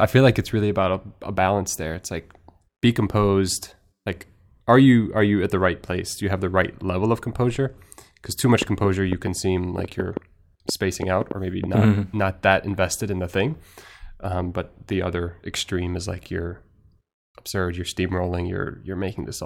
I feel like it's really about a, a balance there. It's like be composed, like are you are you at the right place? Do you have the right level of composure? Because too much composure, you can seem like you're spacing out, or maybe not mm-hmm. not that invested in the thing. Um, but the other extreme is like you're absurd, you're steamrolling, you're you're making this